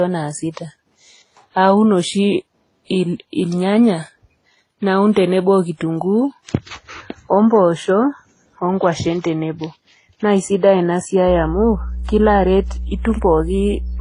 eton aasita, aun oshi irnyanya naun tenebo o kitunguu o mboosho o nkwashen tenebo. Naake sidai ina siai amu kilo aret nitum pookin